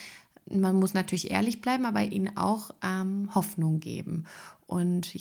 man muss natürlich ehrlich bleiben, aber ihnen auch ähm, Hoffnung geben. Und